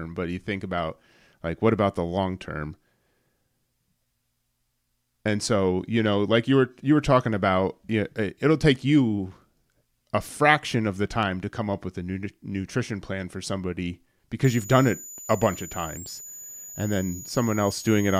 but you think about like what about the long term? And so, you know, like you were you were talking about, you know, it'll take you a fraction of the time to come up with a new nutrition plan for somebody because you've done it a bunch of times. And then someone else doing it